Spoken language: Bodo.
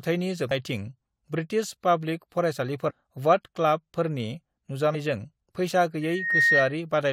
जौथायनि जोबनायथिं ब्रिटिश पाब्लिक फरायसालिफोराव 'बट क्लाब' फोरनि नुजानायजों फैसा गैयै गोसोआरि